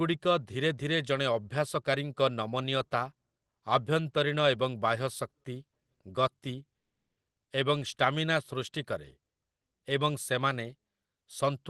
ଧୀରେ ଧୀରେ ଜଣେ ଅଭ୍ୟାସକାରୀଙ୍କ ନମନୀୟତା, ଆଭ୍ୟନ୍ତରୀଣ ଏବଂ ବାହ୍ୟ ଶକ୍ତି, ଗତି, ଏବଂ ଷ୍ଟାମିନା ସୃଷ୍ଟି କରେ, ଏବଂ ସେମାନେ ସନ୍ତୁଳନ